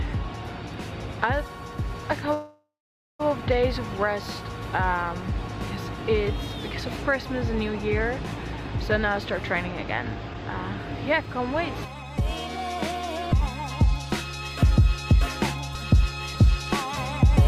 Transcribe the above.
I have a couple of days of rest um, because it's because of Christmas and New Year so now I start training again uh, yeah can't wait